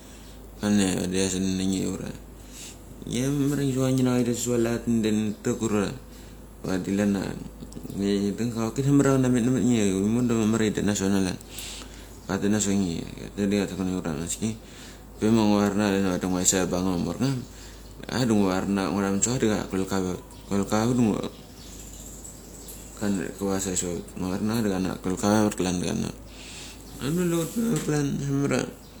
Klan avadi thasana na nge ura nge mamar angi a ngi sucha ngi na cha in det su va lat den tek ura, vadi lan ange a nge ngi tak da bes mamar a chana met na ma nge a imo da mamar a in det na sot ana chalan. Ka tet na sot tha nge. Katet da. Tet da cha tet da cha tet na meno garas ki. Pe ma ngua va van na chaia clan a vadi nguait savi ia bung ngum ma morngum, a da ngua var ngua tha mun su ve cha da kulel ka ve vat kule kave va vat da ngua kani ka vas save sa va vat. Ngua var na cha da kulel ka ve ua ut vut klan glana. A du klout pe va bung bes mamar a